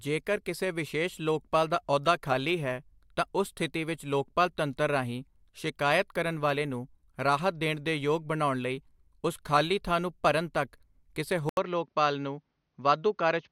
ਜੇਕਰ ਕਿਸੇ ਵਿਸ਼ੇਸ਼ ਲੋਕਪਾਲ ਦਾ ਅਹੁਦਾ ਖਾਲੀ ਹੈ ਤਾਂ ਉਸ ਸਥਿਤੀ ਵਿਚ ਲੋਕਪਾਲ ਤੰਤਰ ਰਾਹੀਂ ਸ਼ਿਕਾਇਤ ਕਰਨ ਵਾਲੇ ਨੂੰ ਰਾਹਤ ਦੇਣ ਦੇ ਯੋਗ ਬਣਾਉਣ ਲਈ ਉਸ ਖਾਲੀ ਥਾਂ ਨੂੰ ਭਰਨ ਤੱਕ ਕਿਸੇ ਹੋਰ ਲੋਕਪਾਲ ਨੂੰ ਵਾਧੂ ਕਾਰਜਭਾਰ